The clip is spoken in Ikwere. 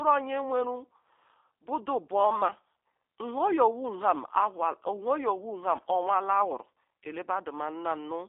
nyweru budu buoma naa oya wunla ohea laru elebedu